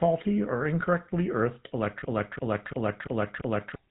faulty or incorrectly earthed electrical